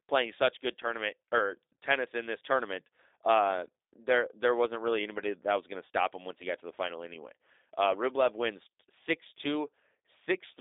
playing such good tournament or tennis in this tournament uh, there there wasn't really anybody that was going to stop him once he got to the final anyway. Uh, Rublev wins 6 2, 6